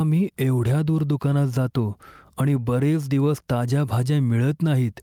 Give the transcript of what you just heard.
मी एवढ्या दूर दुकानात जातो आणि बरेच दिवस ताज्या भाज्या मिळत नाहीत,